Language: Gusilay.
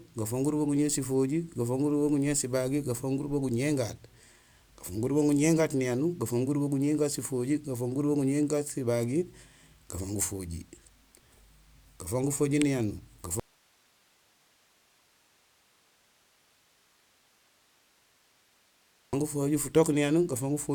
gafang gurubo guñéén sifojiir, gafang gurubo guñéén sibagiir, gafang gurubo guñéén gaat, gafang gurubo guñéén gaat niyanuur, gafang gurubo guñéén gaat surubo, gafang gurubo guñéén gaat sifojiir, gafang gurubo guñéén gaat sibagiir, gafang gufojiir, gafang gufojiir niyanuur, gafang gufojiir futook niyanuur, gafang gufojiir